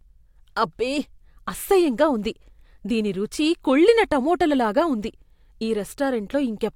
అబ్బే! అసహ్యంగా ఉంది! దీని రుచి కుళ్ళిన టొమాటోల లాగా ఉంది, ఈ రెస్టారెంట్లో ఇంకెప్పుడూ